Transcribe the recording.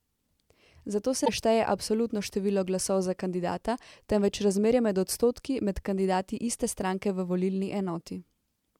Zato se ne šteje absolutno število glasov za kandidata, temveč razmerje med odstotki med kandidati iste stranke v volilni enoti.